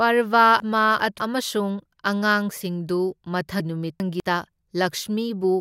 ꯄꯔꯕꯑꯥꯇꯃꯥ ꯑꯃꯁꯨꯡ ꯑꯉꯥꯡꯁꯤꯡꯗꯨ ꯃꯊꯪꯒꯤ ꯅꯨꯃꯤꯠꯇ ꯂꯛꯁꯃꯤꯕꯨ